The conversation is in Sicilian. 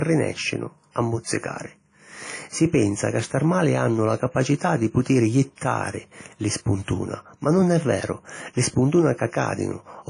arrinèscinu a muzzicari. Si pensa ca st'armali hannu la capacità di putiri jittari li spuntuna ma nun è veru, li spuntuna ca càdinu